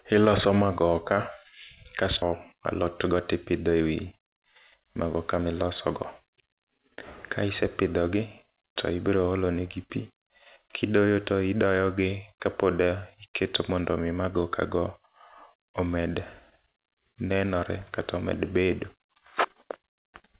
Iloso magoka kasto alot go tipidhe wi magoka miloso go. Ka isepidho gi to ibro olo ne gi pii. Kidoyo to idoyo gi kapod iketo mondo mi magoka go omed nenore kata omed bedo.